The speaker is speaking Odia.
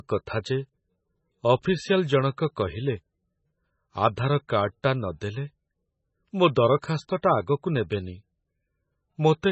କଥା ଯେ ଅଫିସିଆଲ୍ ଜଣକ କହିଲେ ଆଧାର କାର୍ଡ଼୍‌ଟା ନଦେଲେ, ମୋ' ଦରଖାସ୍ତଟା ଆଗକୁ ନେବେନି । ମତେ